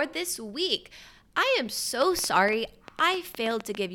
this week. I am so sorry. I failed to give you